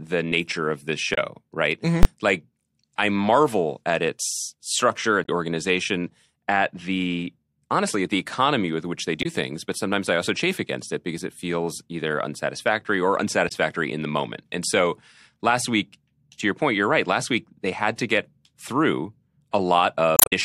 the nature of this show. Right, mm-hmm. like I marvel at its structure, at the organization, at the honestly at the economy with which they do things, but sometimes I also chafe against it because it feels either unsatisfactory or unsatisfactory in the moment. And so last week, to your point, you're right. Last week, they had to get through a lot of initial